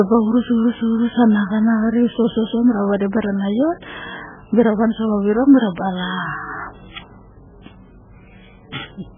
xurus tainim miraba xurus axana xari miraba xurus usoso miraba vade bara savot mira van soxa virok miraba ra